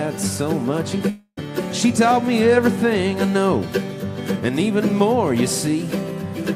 had so much in common. She taught me everything I know, and even more, you see.